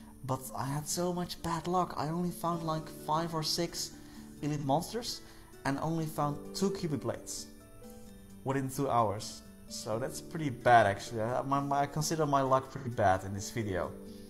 But I had so much bad luck. I only found like five or six elite monsters, and only found two cubic blades within two hours. So that's pretty bad actually. I, my, my, I consider my luck bad in this video.